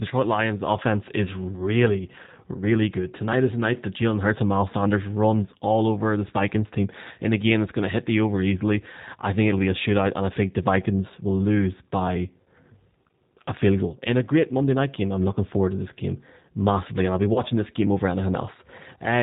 Detroit Lions' offense is really really good. Tonight is a night that Jalen Hurts and Miles Sanders runs all over this Vikings team in a game that's going to hit the over easily. I think it'll be a shootout, and I think the Vikings will lose by a field goal. In a great Monday night game, I'm looking forward to this game massively, and I'll be watching this game over anything else. Uh,